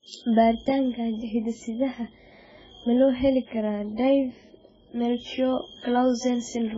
Baaritaanka hidde-sidaha ma loo heli karaa Dyggve Melchior Clausen syndrome?